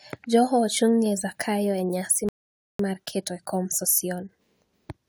Joho ochunig' ni e Zakayo e niyasi mar keto ekom ker Sosionii